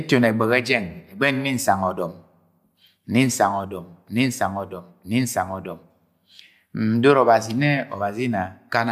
Etoni eghe ẹghẹ jeng ẹgbẹghẹ nni nsang odọm, nni sang ọdọmi, nni nsang ọdọm. Ndoro obazi nnẹ obazi ina kana